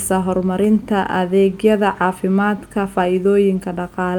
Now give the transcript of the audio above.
horumarinta adeegyada caafimaadka faa'iidooyinka dhaqaale